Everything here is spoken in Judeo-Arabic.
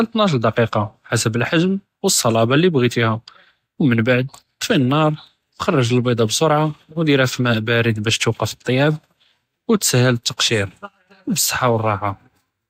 ל תאנאש דקִיקָה חסב אלחג'ם ו אלצְלַאבּה לי בע'יתהא, ומן בעד אִטְפִי אִלנאר ו ח'רּג אלביצה בִּסְרְעָה ו דירהא פי אלמאא' אִלבארד באש תּוּקּף אִלטִטְיאבּ ו תִּסְהַל אִلتַקשִיר, ו בִּצהא ו לראחה.